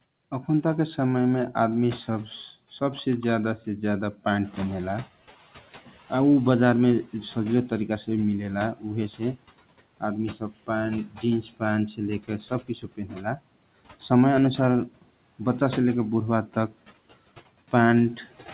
अखुनता के समयमे आदमी सब ज्यादा ज्यादा पायनट पेनेला आ उ बाजारमे सजिलो तरिका छे मिलेला उहे से आदमी जिनस पायन्ट लेकर सब पायनट पेनेला समय अनुसार बाचा से लेकर बुरबा तक